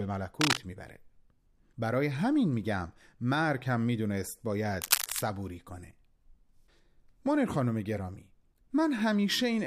به ملکوت میبره برای همین میگم مرگ هم میدونست باید صبوری کنه مونر خانم گرامی من همیشه این